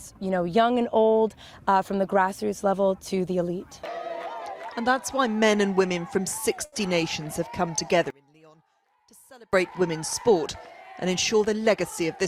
you know, young and old, uh, from the grassroots level to the elite. And that's why men and women from 60 nations have come together in Lyon to celebrate women's sport and ensure the legacy of